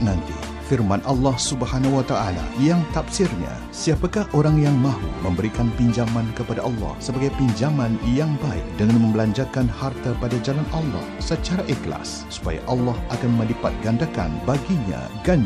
nanti firman Allah Subhanahu wa taala yang tafsirnya siapakah orang yang mahu memberikan pinjaman kepada Allah sebagai pinjaman yang baik dengan membelanjakan harta pada jalan Allah secara ikhlas supaya Allah akan melipat gandakan baginya